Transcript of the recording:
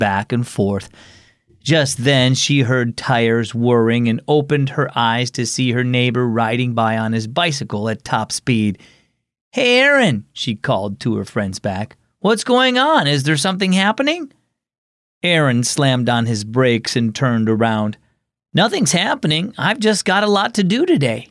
back and forth. Just then she heard tires whirring and opened her eyes to see her neighbor riding by on his bicycle at top speed. Hey, Aaron, she called to her friends back. What's going on? Is there something happening? Aaron slammed on his brakes and turned around. Nothing's happening. I've just got a lot to do today.